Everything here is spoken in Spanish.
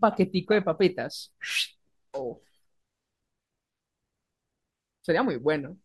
paquetico de papitas. Sería muy bueno.